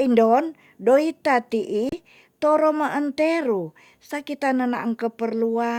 indon doit ta ti'i, toro maan teru saki ta ne naan keperluan,